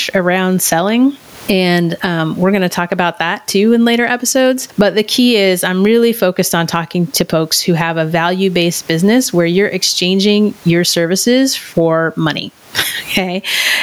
around selling. And um, we're going to talk about that too in later episodes. But the key is, I'm really focused on talking to folks who have a value based business where you're exchanging your services for money. Okay.